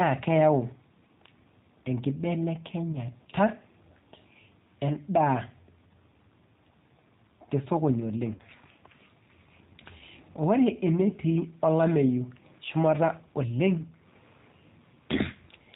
naakeyau enkibelekenyata endaa tosokoni oleng. Ore enetii olameyu shumata oleng